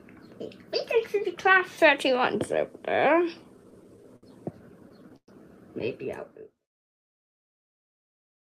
We can see the class 31 over there. Uh, Maybe I'll move the cam.